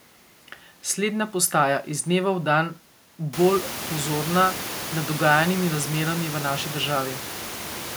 Slednja postaja iz dneva v dan bolj pozorna nad dogajanjem in razmerami v naši državi.